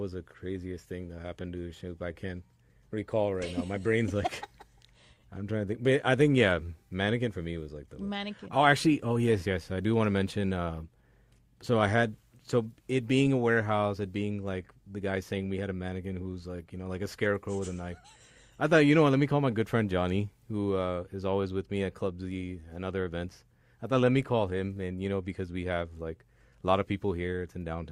was the craziest thing that happened to the Snoop? I can recall right now. My brain's like. I'm trying to think. But I think yeah, mannequin for me was like the mannequin. Oh, actually, oh yes, yes. I do want to mention. Uh, so I had so it being a warehouse, it being like the guy saying we had a mannequin who's like you know like a scarecrow with a knife. I thought, you know what, let me call my good friend Johnny, who uh, is always with me at Club Z and other events. I thought, let me call him. And, you know, because we have like a lot of people here, it's in downtown.